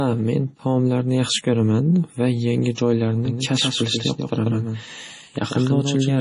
men taomlarni yaxshi ko'raman va yangi joylarni kashf qilishni yoqtiraman yaqinda ochilgan